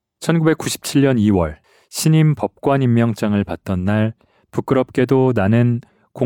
1997년 2월 신임 법관 임명장을 받던 날 부끄럽게도 나는